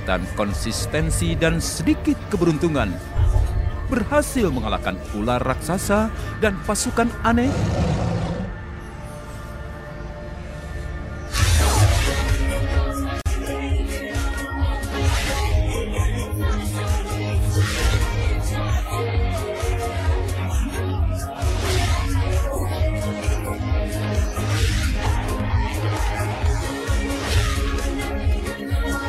konsistensi, dan sedikit keberuntungan berhasil mengalahkan ular raksasa dan pasukan aneh?